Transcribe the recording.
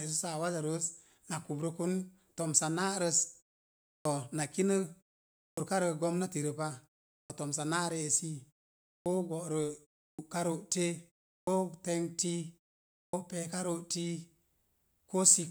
esə sa'a waza rooz na kubrəkun tomsa na'rəs, to, na kinə torkarə gomnatirə pa, tomsa na'rə esi, koo go̱'rə ɗu'ka ro'te koo təngti, koo pe̱e̱ka ro'ti, koo